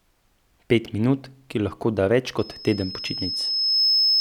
Pet minut, ki lahko da več kot teden počitnic.